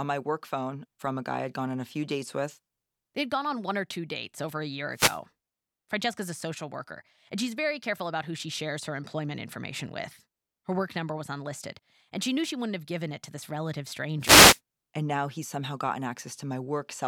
my work phone from a guy I'd gone on a few dates with. They'd gone on one or two dates over a year ago. Francesca's a social worker, and she's very careful about who she shares her employment information with. Her work number was unlisted, and she knew she wouldn't have given it to this relative stranger. And now he's somehow gotten access to my work cell